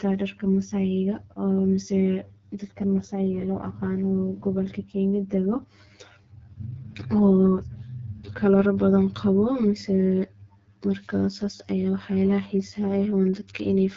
darka masaayiga, ah, misae dadka masaayi loo aqaano gobolkiisa kiinka degan oo ka lara badanqaboo. Markaasas ayaa waxay la haysaa, ay u wanaagsan dadka inay